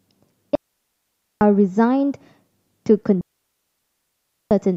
are resigned to continuing uncertainty